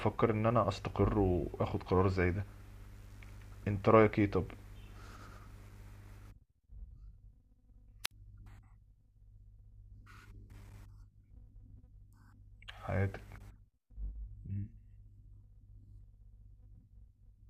افكر ان انا استقر واخد قرار زي ده انت رأيك ايه طب حياتك مم.